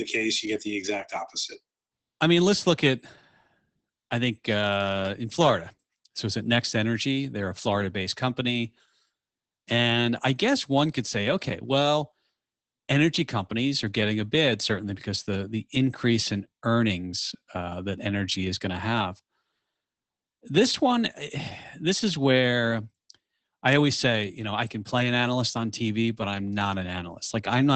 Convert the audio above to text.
the case, you get the exact opposite. I mean, let's look at, I think uh, in Florida. So is it Next Energy? They're a Florida-based company, and I guess one could say, okay, well, energy companies are getting a bid certainly because the the increase in earnings uh, that energy is going to have. This one, eh, this is where I always say, you know, I can play an analyst on TV, but I'm not an analyst. Like, I'm